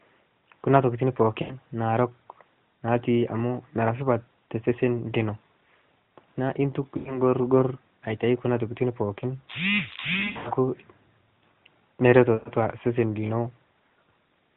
kuna tokitin pooki naarok natii amu mara supat te sesen linoo naa intuk ningorgor aitai kuna tokitin pookin peaku nereto tatua sesen linoo